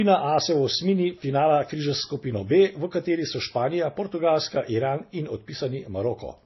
A se v osmini finala križa s skupino B, v kateri so Španija, Portugalska, Iran in odpisani Maroko.